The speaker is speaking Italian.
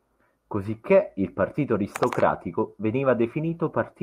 Cosicché il partito aristocratico veniva definito partito